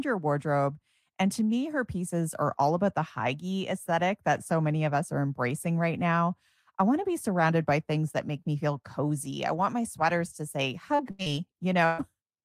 your wardrobe. And to me, her pieces are all about the hygge aesthetic that so many of us are embracing right now. I want to be surrounded by things that make me feel cozy. I want my sweaters to say, hug me, you know?